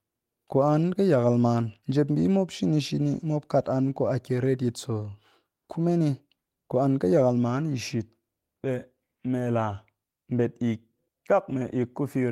kwan ƙɨ yakal man njep mbii mop shini shini mop kaat an ku a kyel retyi so. kume ni ku an ka yakal man shiit ɓe mee laa bet ik ngak mee ik ku fir